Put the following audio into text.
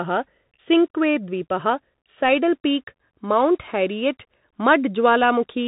सिन्क्वेद्वीपः, Saddle Peak, Mount Harriet, mud Jwalamukhi